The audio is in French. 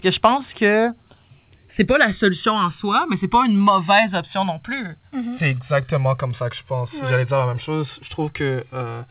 que je pense que c'est pas la solution en soi, mais c'est pas une mauvaise option non plus. Mhm. C'est exactement comme ça que je pense. J'allais dire la même chose. Je trouve que, euh,